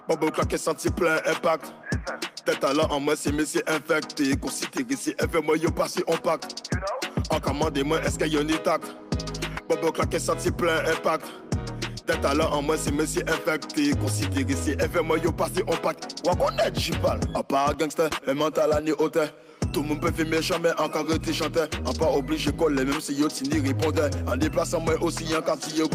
Babou kake santi plen epakt Tête à la en moi, c'est messieurs infecté. Considéré si FMO, yo parti en pacte. En commandement est-ce qu'il y a une tact? Bobo claqué, ça c'est plein impact. Tête à la en moi, c'est messieurs infecté. Considéré si FMO, yo parti en pacte. On est parle. À part gangster, mais mental à ni hauteur. Tout le monde peut filmer jamais encore été chanteur. En pas obligé coller même si Yotini répondait. En déplaçant moi aussi en quartier